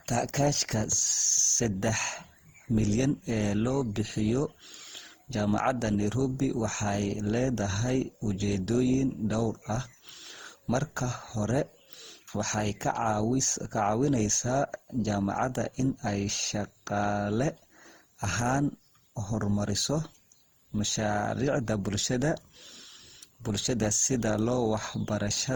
kashka ee sedex milyan ee loo bixiyo jamacad Nairobi waxeey ledahay ujeedoyin door ah, marka hore waxeey kacawineysa jamacada in aay shaqaale ahaan uhor mariso mashariicda bulshada